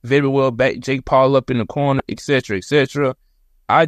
very well back Jake Paul up in the corner, etc., etc. I